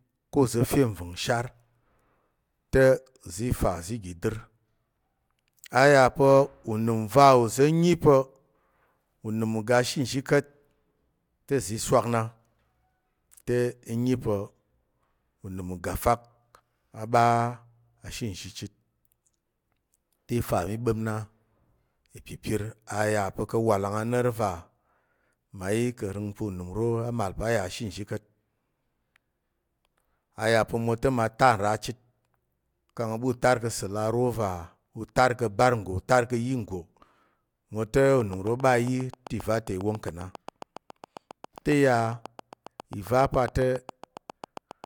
ko uza̱ fe nvəng shar, te uza̱ i fa uza̱ ga i dər. A yà pa̱ unəm uva uza̱ nyi pa̱ unəm uga ashe nzhi ka̱t, te uza̱ i swak na te i nyi pa̱ unəm ugafak a ɓa ashe nzhi chit. Ti i fa mí ɓəp na ipipir a yà pa̱ ka̱ awalang a noro va mmayi ka̱ rəng pa̱ a màl pa̱ unəm uro a yà ka̱she nzhi ka̱t. A yà pa̱ mwote mma tar nra chit kang u ɓu tar ka̱ sa̱l aro va u tar ka̱ bar nggo u tar ka̱ yi nggo mwote unəm uro ɓa ayi te ìva ta i wong ka̱ na. Te ya ìva pa te